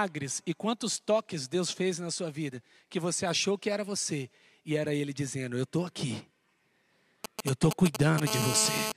milagres e quantos toques Deus fez na sua vida que você achou que era você e era ele dizendo: Eu estou aqui, eu estou cuidando de você.